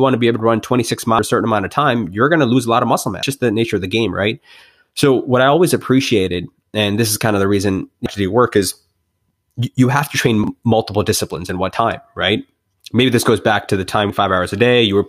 want to be able to run 26 miles a certain amount of time, you're going to lose a lot of muscle mass. just the nature of the game, right? So what I always appreciated, and this is kind of the reason, you attracted to your work is you have to train multiple disciplines in one time, right? Maybe this goes back to the time five hours a day, you were